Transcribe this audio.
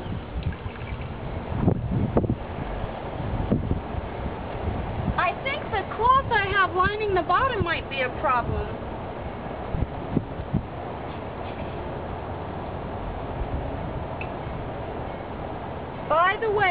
might be a problem. By the way,